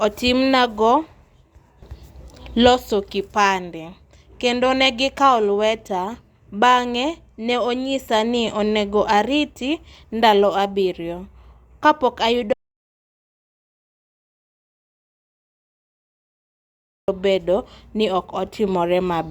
otim nago loso kipande kendo ne gikawo lweta bang'e ne onyisa ni onego ariti ndalo abiriyo. Kapok ayudo bedo ni ok otimore